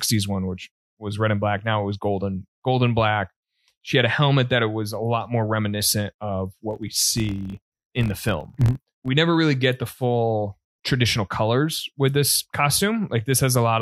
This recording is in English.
'60s one, which was red and black. Now it was golden, golden black. She had a helmet that it was a lot more reminiscent of what we see in the film. Mm-hmm. We never really get the full traditional colors with this costume. Like this has a lot